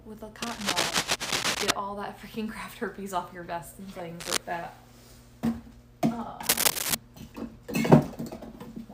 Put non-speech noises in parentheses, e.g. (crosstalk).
with a cotton ball get all that (laughs) freaking craft herpes off your vest and things like that. Um,